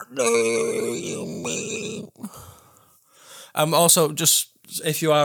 do you mean? Um, also, just if you are